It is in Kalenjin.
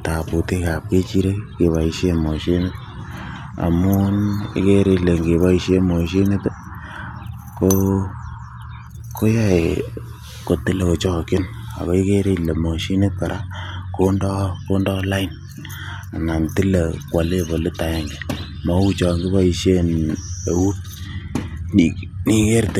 butek ab ng'echirek keboisien moshinit amun ikere ile ngeboisyen moshinit ih koyoe kotil kochokyin amun ikere ile moshinit kora kondoo lain ana tile kwo levolilit agenge mou chon kiboisien eut, niker